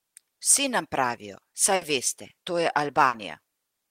Vsi nam pravijo: 'Saj veste, to je Albanija.